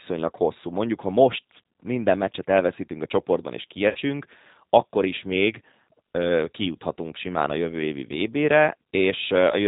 viszonylag hosszú. Mondjuk, ha most minden meccset elveszítünk a csoportban és kiesünk, akkor is még kijuthatunk simán a jövő évi VB-re, és a jövő